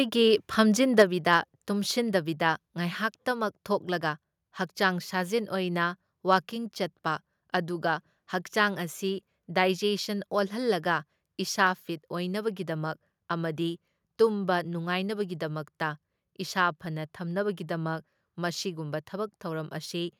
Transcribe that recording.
ꯐꯝꯖꯤꯟꯗꯕꯤꯗ ꯇꯨꯝꯁꯤꯟꯗꯕꯤꯗ ꯉꯥꯏꯍꯥꯛꯇꯃꯛ ꯊꯣꯛꯂꯒ ꯍꯛꯆꯥꯡ ꯁꯥꯖꯦꯟ ꯑꯣꯏꯅ ꯋꯥꯀꯤꯡ ꯆꯠꯄ ꯑꯗꯨꯒ ꯍꯛꯆꯥꯡ ꯑꯁꯤ ꯗꯥꯏꯖꯦꯁꯟ ꯑꯣꯏꯍꯜꯂꯒ ꯏꯁꯥ ꯐꯤꯠ ꯑꯣꯏꯅꯕꯒꯤꯗꯃꯛ ꯑꯃꯗꯤ ꯇꯨꯝꯕ ꯅꯨꯡꯉꯥꯏꯅꯕꯗꯒꯤꯗꯃꯛꯇ ꯏꯁꯥ ꯐꯅ ꯊꯝꯅꯕꯒꯤꯗꯃꯛ ꯃꯁꯤꯒꯨꯝꯕ ꯊꯕꯛ ꯊꯧꯔꯝ ꯑꯁꯤ